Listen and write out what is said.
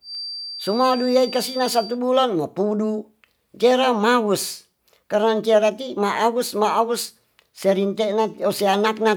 sumo dumo ikasina satubolan mo pudu jera mawes kancearati maawes maawes serinte na teose anakna